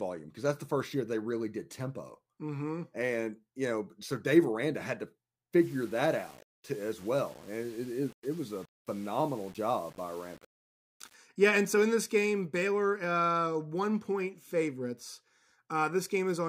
volume because that's the first year they really did tempo, mm-hmm. and you know, so Dave Aranda had to figure that out to, as well. And it, it, it was a phenomenal job by Aranda. Yeah, and so in this game, Baylor uh, one point favorites. Uh, this game is on